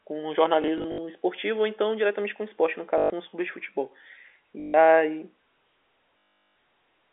com jornalismo esportivo ou então diretamente com esporte, no caso com os clubes de futebol. E aí.